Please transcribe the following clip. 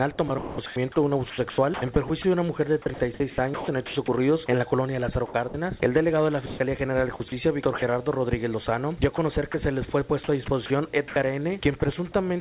tomaron conocimiento de un abuso sexual en perjuicio de una mujer de 36 años en hechos ocurridos en la colonia Lázaro Cárdenas, el delegado de la Fiscalía General de Justicia, Víctor Gerardo Rodríguez Lozano, dio a conocer que se les fue puesto a disposición Edgar N., quien presuntamente